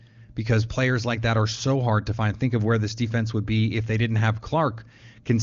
because players like that are so hard to find. Think of where this defense would be if they didn't have Clark,